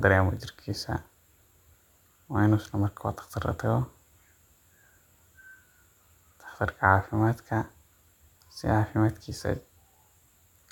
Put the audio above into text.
dareemo jirkiisa, waa inuu daqtar utago, daqtarka cafimaadka si cafimaadkiisa